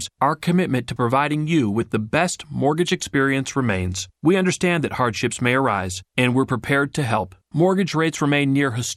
our commitment to providing you with the best mortgage experience remains. We understand that hardships may arise, and we're prepared to help. Mortgage rates remain near historic